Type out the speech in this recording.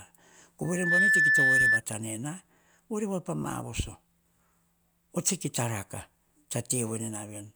Kita woare vatane voavine tseere pah voso oia tsa kita raka. Tsa tevoaneva